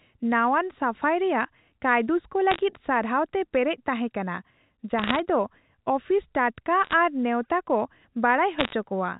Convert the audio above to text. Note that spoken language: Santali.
ᱱᱟᱣᱟᱱ ᱥᱟᱯᱷᱟᱭ ᱨᱮᱭᱟᱜ ᱠᱟᱭᱫᱩᱥ ᱠᱚ ᱞᱟᱹᱜᱤᱫ ᱥᱟᱨᱦᱟᱣ ᱛᱮ ᱯᱮᱨᱮᱡ ᱛᱟᱦᱮᱸ ᱠᱟᱱᱟ ᱡᱟᱸᱡᱟᱫᱚ ᱟᱯᱷᱤᱥ ᱴᱟᱴᱠᱟ ᱟᱨ ᱱᱮᱣᱛᱟ ᱠᱚ ᱵᱟᱰᱟᱭ ᱦᱚᱪᱚ ᱠᱚᱣᱟ ᱾